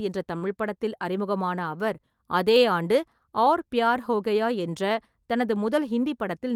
என்ற தமிழ் படத்தில் அறிமுகமான அவர், அதே ஆண்டு ஆர் பியார் ஹோ கயா என்ற தனது முதல் ஹிந்தி படத்தில்